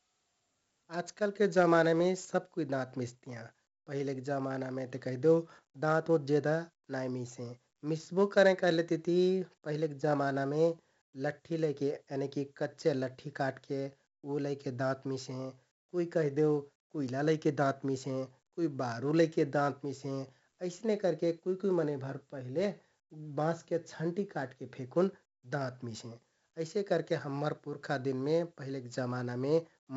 आजकालके जमानामे सबकुइ दाँत मिस्तियाँ । पहिलेक जमानामे ते कैहदेउ दाँतउँत जेदा नाइ मिसें । मिस्बो करें कहलेतिति पहिलेक जमानामे लट्ठि लैके यनिकि कच्चे लट्ठि काटके उ लैके दाँत मिसें । कुइ कैहदेउ कुइला लैके दाँत मिसें, कुइ बारु लैके दाँत मिसें । अइसने करके कुइ कुइ मनैंभर पहिले बाँसके छन्टि काटके फेकुन दाँत मिसें । अइसे करके हम्मर पुरखादिनमे पहिलेक जमानामे